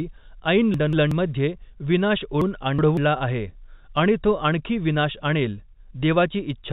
ऐन लंडनमध्ये विनाश ओढवून आणला आहे आणि तो आणखी विनाश आणेल, देवाची इच्छा.